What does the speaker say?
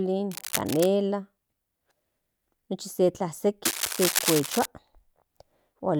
canela nochi se tlasseki se kuechua huan